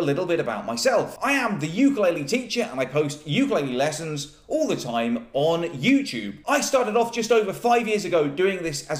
a little bit about myself. I am the ukulele teacher and I post ukulele lessons all the time on YouTube. I started off just over five years ago doing this as